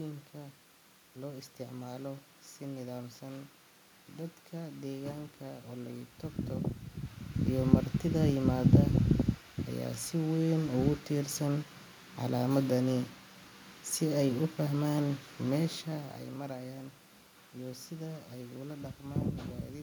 wadooyinka loo isticmaalo si nidaamsan. Dadka deegaanka Oloitoktok iyo martida yimaada ayaa si weyn ugu tiirsan calamadani si ay u fahmaan meesha ay marayaan iyo sida ay ula dhaqmaan gaadiidka